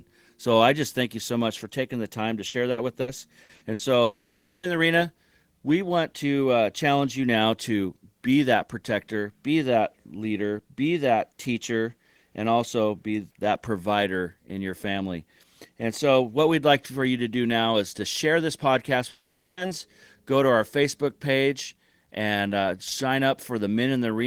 So I just thank you so much for taking the time to share that with us. And so, in the arena, we want to uh, challenge you now to be that protector, be that leader, be that teacher, and also be that provider in your family. And so, what we'd like for you to do now is to share this podcast friends, go to our Facebook page, and uh, sign up for the Men in the Arena